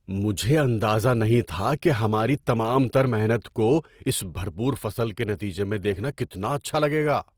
مجھے اندازہ نہیں تھا کہ ہماری تمام تر محنت کو اس بھرپور فصل کے نتیجے میں دیکھنا کتنا اچھا لگے گا۔